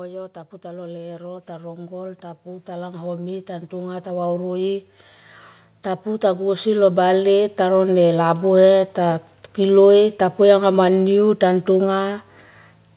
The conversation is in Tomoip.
yo ta pu talo leuro ta rong gol ta lang home tan tonga ta lang home ta varul ta puta go ausi lo bale ta ro ne labuhe ta kiloi ta poianga ma niu tan tonga